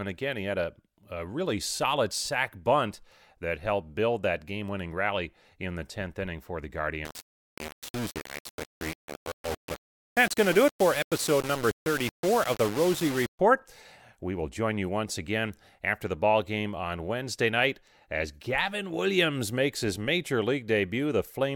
And again, he had a, a really solid sac bunt that helped build that game winning rally in the 10th inning for the Guardians in Tuesday night's victory over Oakland. That's going to do it for episode number 34 of the Rosey Report. We will join you once again after the ball game on Wednesday night as Gavin Williams makes his major league debut. The